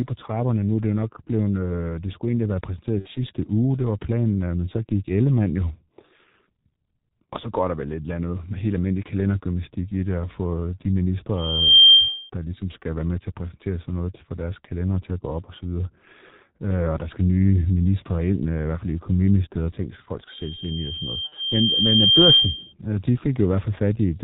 på trapperne nu. Det er jo nok blevet, øh, det skulle egentlig være præsenteret i sidste uge, det var planen, øh, men så gik Ellemann jo. Og så går der vel et eller andet med helt almindelig kalendergymnastik i det, og få de ministre, øh, der ligesom skal være med til at præsentere sådan noget, for deres kalender til at gå op og så videre. Øh, og der skal nye ministre ind, øh, i hvert fald i økonomiministeriet, og ting, folk skal sættes ind i det og sådan noget. Men, men øh, børsen, øh, de fik jo i hvert fald fat i et